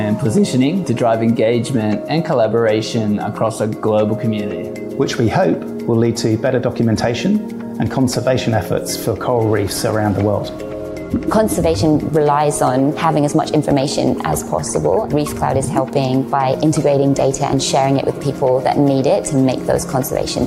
positioning to drive engagement and collaboration across a global community. Which we hope will lead to better documentation and conservation efforts for coral reefs around the world. Conservation relies on having as much information as possible. Reef Cloud is helping by integrating data and sharing it with people that need it to make those conservation